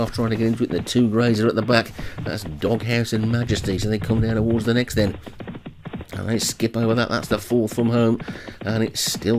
trying to get into it. The two greys are at the back. That's Doghouse and Majesty. So they come down towards the next then. And they skip over that, that's the fourth from home. And it's still